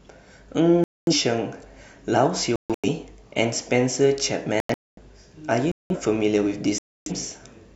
Ng Sheng Lau Siew and Spencer Chapman Are YOU familiar with These Names